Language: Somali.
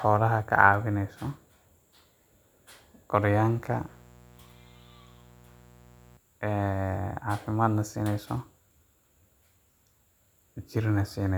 xayawaanka ka caawinayso korniinka, caafimaadka iyo jirnaa siynayso.